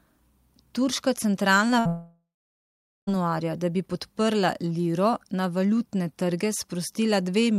Turška centralna januarja, da bi podprla liro, na valutne trge sprostila dve